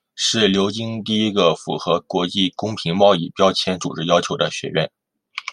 是牛津第一个符合国际公平贸易标签组织要求的学院。